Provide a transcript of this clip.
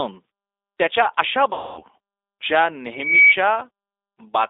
आणून त्याच्या अशा ज्या नेहमीच्या